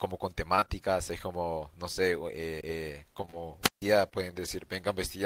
como con temáticas, es como, no sé, u- eh, como día pueden decir, vengan vestidas